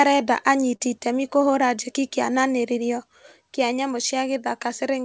arenda anyiti itemi kuhũra jeki kĩananĩrio kĩa nyamũ cia gĩthaka Serengeti